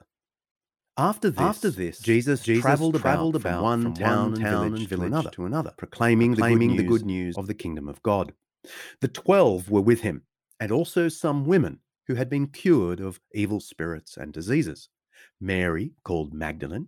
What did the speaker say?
After this, Jesus travelled about from one town and village to another, proclaiming the good news of the kingdom of God. The twelve were with him, and also some women who had been cured of evil spirits and diseases. Mary, called Magdalene,